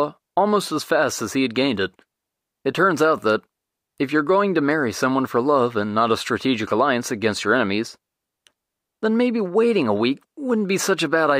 almost as fast as he had gained it. It turns out that, if you're going to marry someone for love and not a strategic alliance against your enemies, then maybe waiting a week wouldn't be such a bad